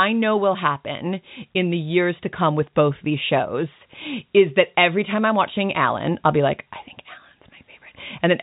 I know will happen in the years to come with both these shows is that every time I'm watching Alan, I'll be like, I think Alan's my favorite. And then